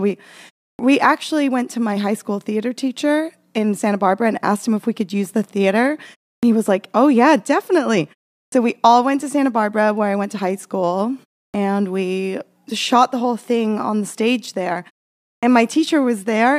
we we actually went to my high school theater teacher in Santa Barbara and asked him if we could use the theater. And he was like, oh, yeah, definitely. So we all went to Santa Barbara, where I went to high school, and we shot the whole thing on the stage there. And my teacher was there,